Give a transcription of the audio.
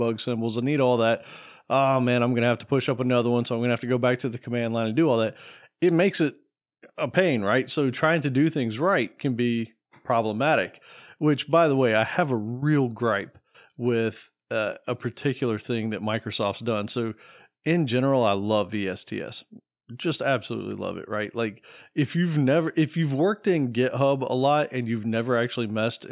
debug symbols. I need all that. Oh man, I'm gonna have to push up another one, so I'm gonna have to go back to the command line and do all that it makes it a pain, right? So trying to do things right can be problematic, which, by the way, I have a real gripe with uh, a particular thing that Microsoft's done. So, in general, I love VSTS. Just absolutely love it, right? Like, if you've never, if you've worked in GitHub a lot and you've never actually messed